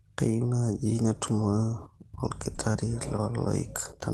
kayieu naaji natumore olkitari loo loik